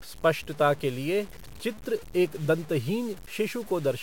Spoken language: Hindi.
स्पष्टता के लिए, चित्र एक दंतहीन शिशु को